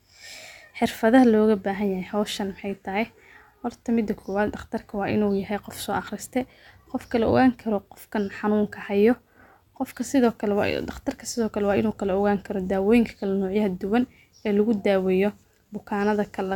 Xifada lo gabahan yahay hawshaan Maxey tahay. Horta midaa kowaad dhaqtarka wa inuu yahay qof so aqristay oo Kala ogaan Karo qofkan xanuunka haayo qofka sidokale dhaqtarka sidokale wa inu Kala ogaan Karo dawoonyinka Kala nooc yaha Duban ee lagu daaweyo bukanada